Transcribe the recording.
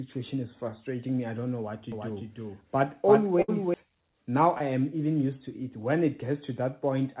situation is frustrating me, I don't know what to do. But always, now I am even used to it. When it gets to that point, I